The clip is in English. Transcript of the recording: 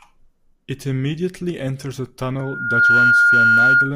It immediately enters a tunnel that runs via Nydalen